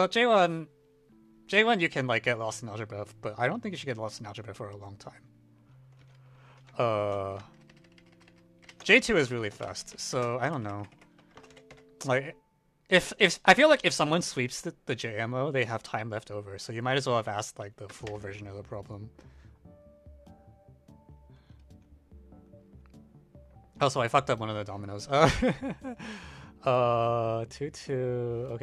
J1, J1 you can, like, get lost in algebra, but I don't think you should get lost in algebra for a long time. Uh, J2 is really fast, so I don't know. Like, if if I feel like if someone sweeps the, the JMO, they have time left over, so you might as well have asked like the full version of the problem. Also, I fucked up one of the dominoes. Uh, uh two two. Okay,